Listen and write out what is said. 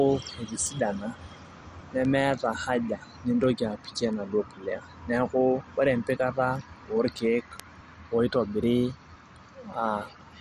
etisdana, nemeeta haja mintoki apikie enaduoo puliya. neeku ore empikata orkeek oitobiri aa